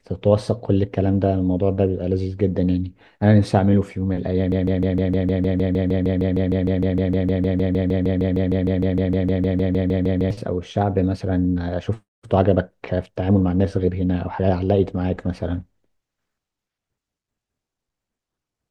تتوثق كل الكلام ده الموضوع ده بيبقى لذيذ جدا يعني أنا نفسي أعمله في يوم من الأيام الناس أو الشعب مثلا آه، شفته عجبك في التعامل مع الناس غير هنا أو حاجة علقت معاك مثلا